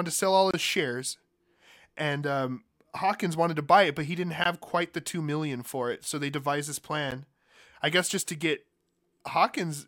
to sell all his shares. And um, Hawkins wanted to buy it, but he didn't have quite the two million for it, so they devised this plan. I guess just to get Hawkins